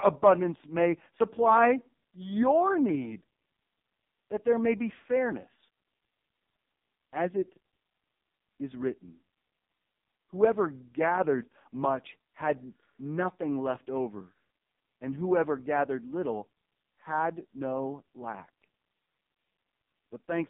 abundance may supply your need that there may be fairness. As it is written, whoever gathered much had nothing left over, and whoever gathered little had no lack. But thanks